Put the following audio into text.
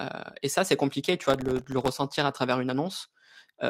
et ça, c'est compliqué, tu vois, de le, ressentir à travers une annonce.